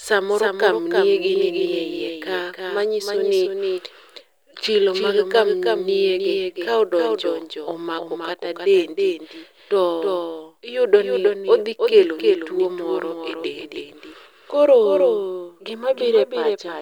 samoro kamniogi nie iye ka, manyiso i chilo mag kamniogi ka odonjo omako kata dendi, to iyudo ni odhi kelo ni tuwo moro e dendi. koro gimabiro e